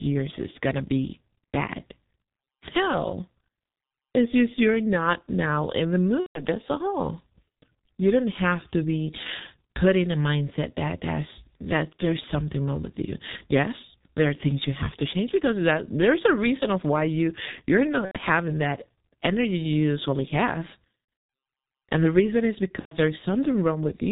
years is going to be bad. No, it's just you're not now in the mood. That's all. You don't have to be put in a mindset that that's that there's something wrong with you. Yes, there are things you have to change because that there's a reason of why you you're not having that energy you usually have. And the reason is because there's something wrong with you.